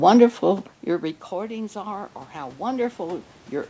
wonderful your recordings are, or how wonderful your